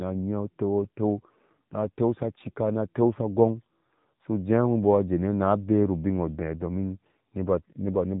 oteuotou a teu sa cika na teu sa gong su jewi embɔɔ jeni na beru ubino odie domin nibo nibo nibo